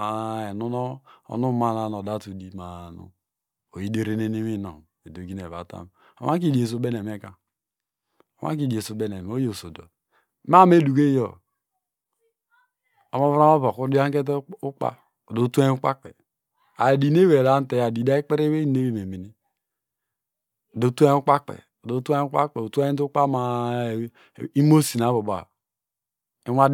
enu onuma na nu odatu udi ma- a nu oyidereninwinynow edoginoun evotan onwakidiese ubenemeka onwakidiese ubeneme omayi oso dọ mameduke ujo omavram ovu okuru dianken ukpa ọdotwayn ukpakpey adinu ewey edan teyo adi day kperewei inumnu ewey memene ede lwanyi ukpa. kpey ede twanyi ukpakpey etwanyide mkpama imomosi miabomuba inwadu